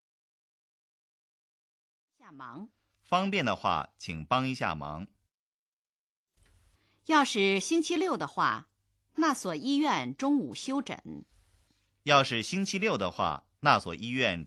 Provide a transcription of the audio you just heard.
方便的话，请帮一下忙。方便的话，请帮一下忙。要是星期六的话，那所医院中午休诊。要是星期六的话，那所医院